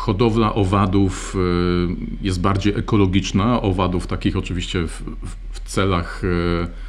hodowla owadów y, jest bardziej ekologiczna, owadów takich oczywiście w, w, celach y,